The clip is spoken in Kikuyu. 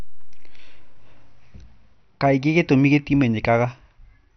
Kaingĩ gĩtũmi gĩtimenyekaga.